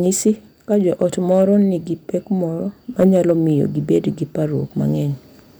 ranyisi, ka joot moro nigi pek moro ma nyalo miyo gibed gi parruok mang’eny, .